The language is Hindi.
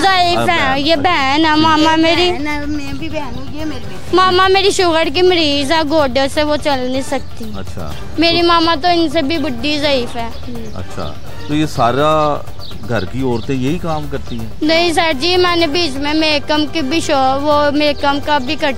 है हाँ, ये बहन है मामा मेरी मामा मेरी शुगर की मरीज है गोडे से वो चल नहीं सकती अच्छा मेरी तो- मामा तो इनसे भी बुढ़ी जयीफ है अच्छा तो ये सारा घर की औरतें यही काम करती हैं नहीं सर जी मैंने बीच में मेकअप की भी शो वो मेकअप का भी